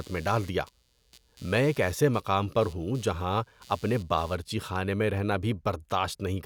میں ڈال دیا۔ میں ایک ایسے مقام پر ہوں جہاں اپنے باورچی خانے میں رہنا بھی برداشت نہیں